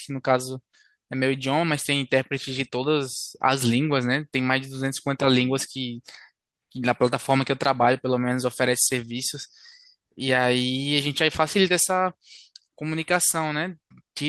que no caso é meu idioma, mas tem intérpretes de todas as línguas, né? Tem mais de 250 línguas que, que na plataforma que eu trabalho, pelo menos, oferece serviços. E aí a gente aí facilita essa comunicação, né? Tira